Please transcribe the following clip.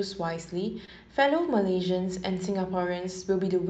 wisely fellow Malaysians and Singaporeans will be the